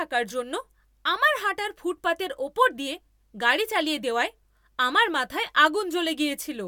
থাকার জন্য আমার হাঁটার ফুটপাথের ওপর দিয়ে গাড়ি চালিয়ে দেওয়ায় আমার মাথায় আগুন জ্বলে গিয়েছিল।